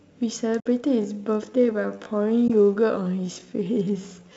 we celebrated his birthday by pouring yoghurt on his face